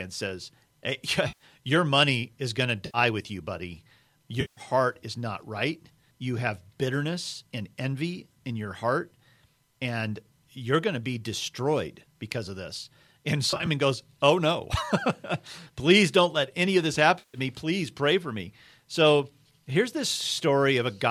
and says, hey, Your money is going to die with you, buddy. Your heart is not right. You have bitterness and envy in your heart, and you're going to be destroyed because of this. And Simon goes, Oh no, please don't let any of this happen me. Please pray for me. So here's this story of a guy